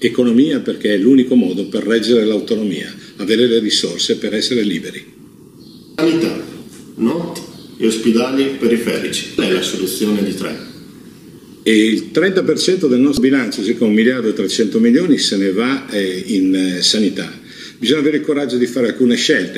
Economia perché è l'unico modo per reggere l'autonomia, avere le risorse per essere liberi. Sanità, notti e ospedali periferici. è la soluzione di tre? E il 30% del nostro bilancio, circa 1 miliardo e 300 milioni, se ne va eh, in eh, sanità. Bisogna avere il coraggio di fare alcune scelte,